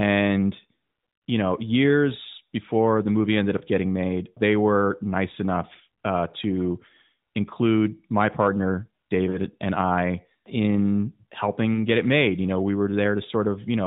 And, you know, years before the movie ended up getting made, they were nice enough uh, to include my partner, David, and I in helping get it made. You know, we were there to sort of, you